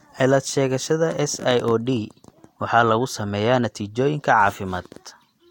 Cilad-sheegashada SIOD waxa lagu sameeyaa natiijooyinka caafimaad.